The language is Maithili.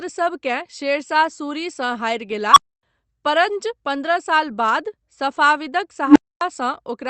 क्षेत्रसभकेँ शेर शाह सूरीसँ हारि गेलाह, परञ्च पन्द्रह साल बाद सफाविदक सहायतासँ ओकरा